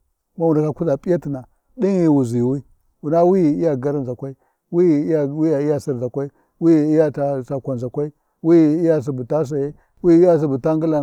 wu ndaka kuʒa p’iyatina, ɗin ghi we ʒini, wuna wi ai iya garinʒakwai, wi ai iya Sirzakwa, wi ai iya ca kwanʒakwai, ui ai iya Subu taa sayai, ui ai Iya Subu taa ngilama